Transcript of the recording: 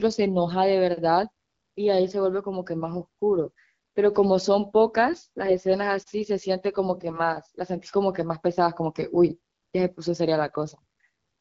se enoja de verdad y ahí se vuelve como que más oscuro. Pero como son pocas, las escenas así se siente como que más, las sentís como que más pesadas, como que, uy, ya se puso seria la cosa.